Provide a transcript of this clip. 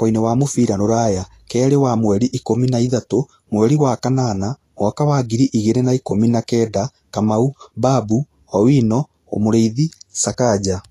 wa mũbĩra rũraya, Kerĩ ka mweri ikũmi na ithatũ, mweri wa kanana, mwaka wa ngiri igĩrĩ na ikumi na kenda:Kamau, Babu, Owino, Muriithi, Sakaja